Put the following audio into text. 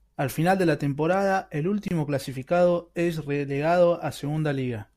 Al final de la temporada el último clasificado es relegado a Segunda Liga.